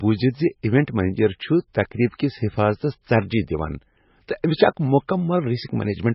بوزتھ ز event manager چھ تقریبہ کس حفاظتس ترجیح دوان تہٕ أمس چھ اکھ مکمل رسک مینجمنٹ